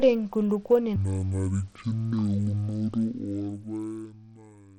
Ore enkulukuoni nanarikino eunoto oorpaek naa